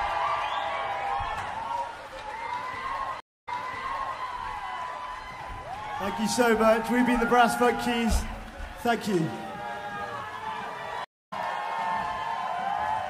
Thank you.